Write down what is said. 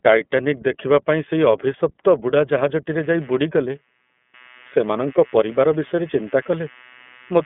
Titanic ଦେଖିବା ପାଇଁ ସେଇ ଅଭିଶପ୍ତ ବୁଡ଼ାଜାହାଜଟିରେ ଯାଇ ବୁଡ଼ିଗଲେ, ସେମାନଙ୍କ ପରିବାର ବିଷୟରେ ଚିନ୍ତା କଲେ ମୋତେ